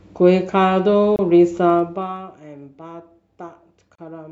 Kueh Kodok Liu Sha Bao and calamari